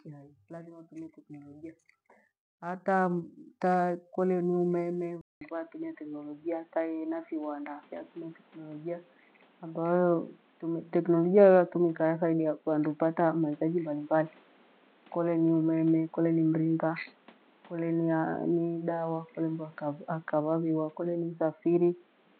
hai, lathima utumie teknolojia. Hata taa, kole ni umeme vandu vatumia teknolojia thaina viwanda vyatumia tekinolojia ambayoo tume- tekinolojia hiyo hiyo yaumika ethaidia vandu pata mahitaji mbalimbalia kole ni umeme, kole ni mringa, kole ni- a- ah- ni dawa kole mndu akavu- akawaviwa, kole ni uthafiri